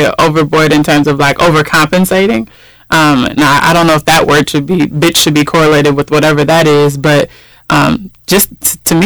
get overboard in terms of like overcompensating. Um, and I, I don't know if that word should be bitch should be correlated with whatever that is, but um, just t- to me,